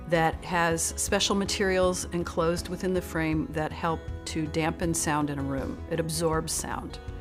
that has special materials enclosed within the frame that help to dampen sound in a room. It absorbs sound.